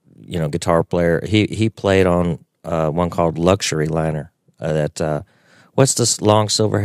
you know, guitar player. He he played on uh, one called Luxury Liner. Uh, that uh, what's this long silver